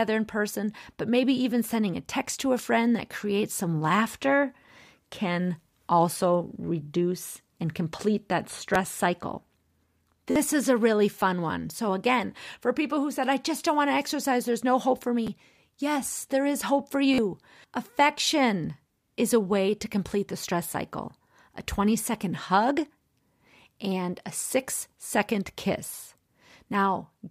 in person, but maybe even sending a text to a friend that creates some laughter can also reduce and complete that stress cycle. This is a really fun one. So, again, for people who said, I just don't want to exercise, there's no hope for me. Yes, there is hope for you. Affection is a way to complete the stress cycle. A 20 second hug and a six second kiss. Now,